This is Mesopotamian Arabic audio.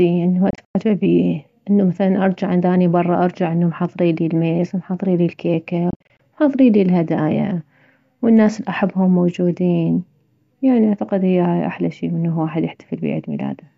انه اتفاجأ بيه انه مثلا ارجع اذا اني بره ارجع انه محضريلي الميز محضريلي الكيك محضريلي الهدايا والناس الاحبهم موجودين يعني اعتقد هي هاي احلى شي انه واحد يحتفل بعيدميلاده